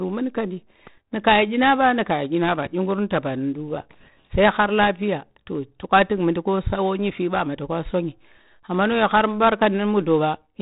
ndu̱k munkanndi nu̱ka yi ɗyinang mɓa, nu̱ka yi ɗyinang mɓa, ɗyi kar nu̱ taba nu̱ ndu̱k ɓa sa khar lafiya to, toka tuk mu̱ndi ko sayo nyifi ɓa ma to ka songi amma no yi khar mbarkanndi nu mudlo ɓa,